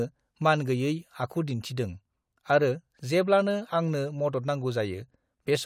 मानगैयै आखु दिन्थिदों आरो जेब्लानो आंनो मदद नांगौ जायो, बे